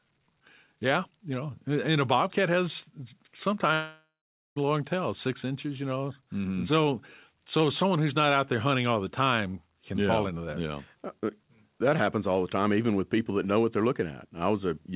Yeah, you know, and a bobcat has sometimes long tail, six inches. You know, mm-hmm. so so someone who's not out there hunting all the time can yeah. fall into that. Yeah. Uh, uh, that happens all the time, even with people that know what they're looking at. I was a